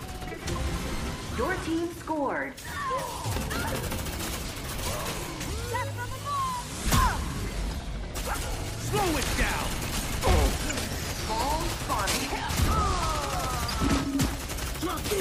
Your team scored. Slow it down! Ball spawning.